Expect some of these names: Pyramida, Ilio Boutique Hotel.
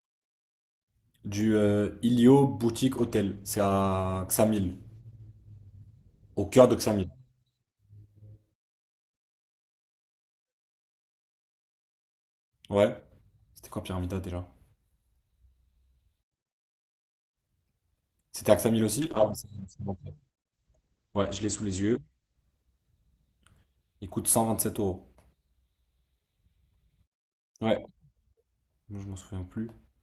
Du euh, Ilio Boutique Hotel. C'est à Xamil. Au cœur de Xamil. Ouais. C'était quoi Pyramida déjà? C'était à Xamil aussi? Ah ouais, c'est c'est bon. Ouais, Ouais, je l'ai sous les yeux. Il coûte 127 euros. Ouais. Moi, je m'en souviens plus.